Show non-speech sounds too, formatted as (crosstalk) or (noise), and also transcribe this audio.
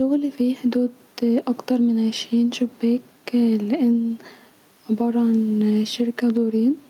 في (noise) حدود اكتر من عشرين شباك-لان عباره عن-شركه دورين